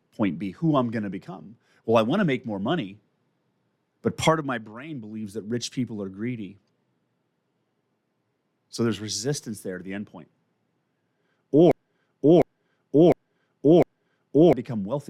point B, who I'm going to become. Well, I want to make more money, but part of my brain believes that rich people are greedy. So there's resistance there to the end point. Or become wealthy,